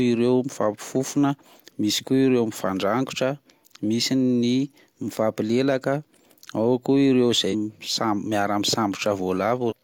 ireo mifampy fofona ,misy koa ireo mifandragontra, misy ny mifampy lelaka, ao ireo koa samy miara misambotra voalavo